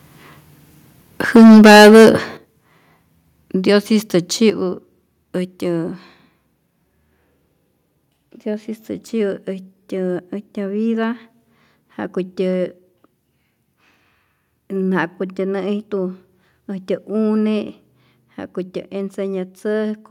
sunpatä diosistä tzyi'u äjtya diosistä tzyi'u äjtyä äjtyä vida ja'kutyä ja'kutyä nä'ijtu äjtyä une, ja'kutyä enseñatzäjku